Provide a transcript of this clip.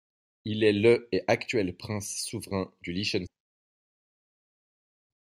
Il est le et actuel prince souverain du Liechtenstein.